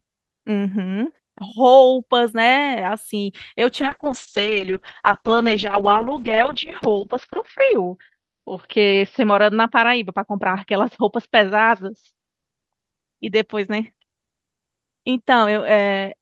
uhum, roupas, né? Assim, eu te aconselho a planejar o aluguel de roupas pro frio. Porque você morando na Paraíba para comprar aquelas roupas pesadas e depois, né? Então, eu, é,